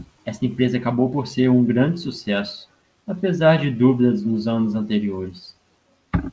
Esta empresa acabou por ser um grande sucesso, apesar de dúvidas nos anos anteriores.